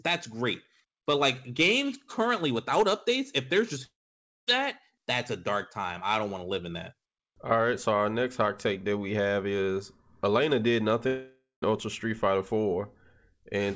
that's great. But like games currently without updates, if there's just that, that's a dark time. I don't want to live in that. All right, so our next hot take that we have is Elena did nothing Ultra Street Fighter 4. And